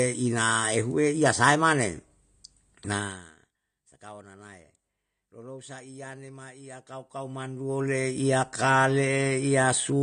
ina ehuwe iya sahae mane, na sakao nane. llousa iyane maiya kau kau kau man boleh iyaka le, iya